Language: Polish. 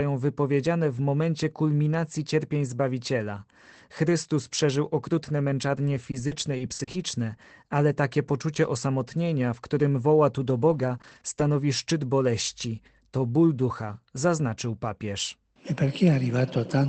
wypowiedziane w momencie kulminacji cierpień Zbawiciela. Chrystus przeżył okrutne męczarnie fizyczne i psychiczne, ale takie poczucie osamotnienia, w którym woła tu do Boga, stanowi szczyt boleści. To ból ducha, zaznaczył papież.